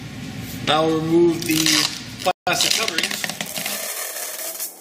Now we'll remove the plastic coverings